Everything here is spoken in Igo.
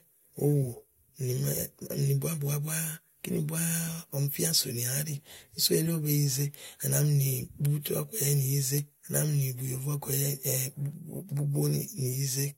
owò nimè nì búá búáá búá kíni búá ɔmi fíà sònìà àáɖì sú elí ówó be yize àminì be nì bubutu ɔ̀kèɛ̀yɛ nì yize àminì bùyòvoe ɔ̀kùɛ̀yɛ nì bubo ye nì yize